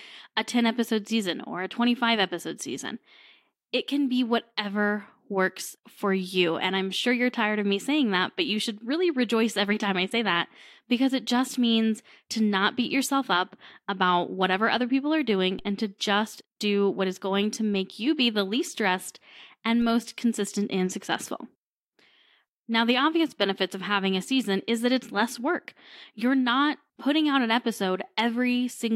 a 10 episode season or a 25 episode season. It can be whatever works for you. And I'm sure you're tired of me saying that, but you should really rejoice every time I say that because it just means to not beat yourself up about whatever other people are doing and to just do what is going to make you be the least stressed and most consistent and successful. Now, the obvious benefits of having a season is that it's less work. You're not putting out an episode every